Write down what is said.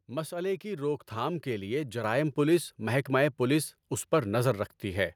مسئلے کی روک تھام کے لیے جرائم پولیس محکمۂ پولیس اس پر نظر رکھتی ہے۔